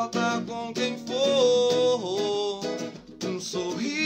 importa com quem for, um sorriso